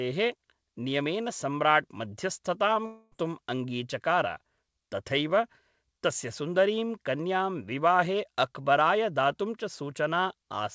नियमेन सम्राट् मध्यस्थतां कर्तुम् अङ्गीचकार, तथैव तस्य सुन्दरीं कन्यां विवाहे अक्बराय दातुं च सूचना